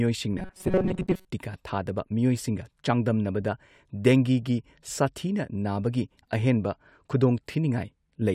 ꯃꯤꯑꯣꯏꯁꯤꯡꯅ ꯁꯦꯔꯣꯅꯦꯒꯦꯇꯤꯕ ꯇꯤꯀꯥ ꯊꯥꯗꯕ ꯃꯤꯑꯣꯏꯁꯤꯡꯒ ꯆꯥꯡꯗꯝꯅꯕꯗ ꯗꯦꯡꯒꯤꯒꯤ ꯁꯥꯊꯤꯅ ꯅꯥꯕꯒꯤ ꯑꯍꯦꯟꯕ ꯈꯨꯗꯣꯡꯊꯤꯅꯤꯡꯉꯥꯏ ꯂꯩ꯫